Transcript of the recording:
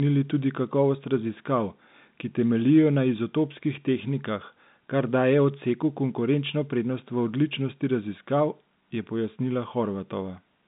dvignili tudi kakovost raziskav, ki temeljijo na izotopskih tehnikah, kar daje odseku konkurenčno prednost v odličnosti raziskav, je pojasnila Horvatova.